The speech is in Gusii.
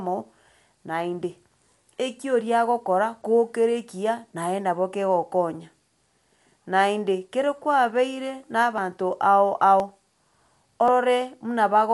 abamo naende, eki oria agokora, ko kere ekiya, naye nabo kegogokonya. Naende, kero kwabeire na abanto ao ao, orore muna